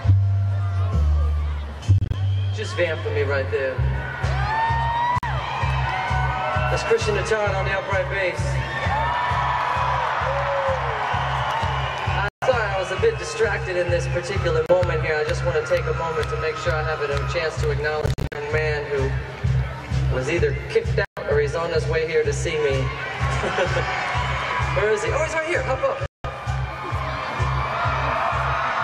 vamp for me right there. That's Christian Natara on the upright bass. I'm sorry, I was a bit distracted in this particular moment here. I just want to take a moment to make sure I have a chance to acknowledge a young man who was either kicked out or he's on his way here to see me. Where is he? Oh, he's right here. Hop up.